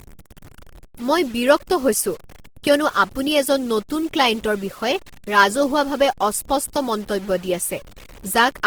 মই বিৰক্ত হৈছো কিয়নো আপুনি এজন নতুন ক্লায়েণ্টৰ বিষয়ে ৰাজহুৱাভাৱে অস্পষ্ট মন্তব্য দি আছে যাক